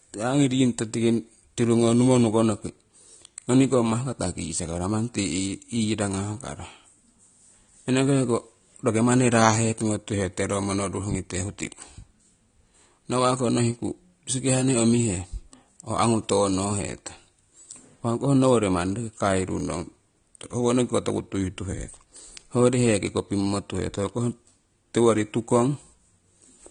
. Ongi ringoto tiki tirugo numo nukonoki ngonikong mahkata kisakaro manni tii iirangahkaro enekeko rokii manni raa'hetimo tutihetute ro monoruhnigite hutiku, nawa'ko nohiku sikihani omihe angu tono hetong impah ho koh nowori manni roki kairu nong howonokiko toku tuiituhetong ho yori hekii kompimmo tuhetong. Hokoh tiwori tukong